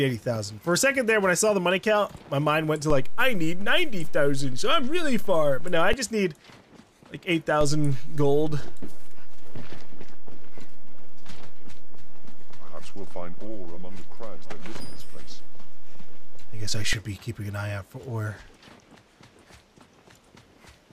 80,000. For a second there, when I saw the money count, my mind went to like, I need 90,000, so I'm really far. But no, I just need like 8,000 gold. Perhaps we'll find ore among the crags that live in this place. I guess I should be keeping an eye out for ore.